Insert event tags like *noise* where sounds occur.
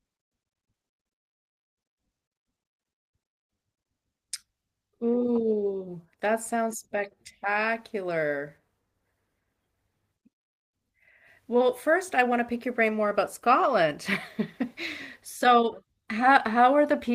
Ooh, that sounds spectacular. Well, first, I want to pick your brain more about Scotland. *laughs* So, how how are the